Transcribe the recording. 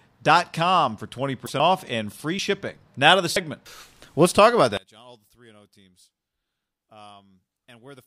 for 20% off and free shipping. Now to the segment. Well, let's talk about that, John, all the 3 and 0 teams um, and where the